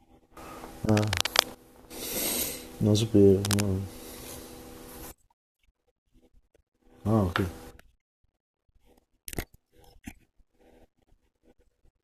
ah, non sapevo, no. Ah, ok.